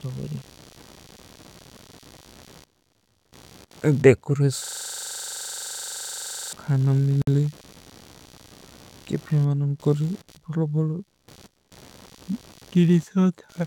ଏକ ଦେକୁରେଶନ ଖାନା ମିଲେ। କେ ଫେମାନୋଂ କରେ ଭଲୋ ଭଲୋ କିରୀ ସ୍ଵାଧାର